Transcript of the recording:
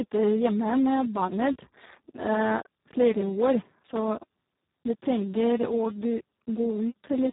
sitter hjemme med barnet flere år, så du trenger å gå ut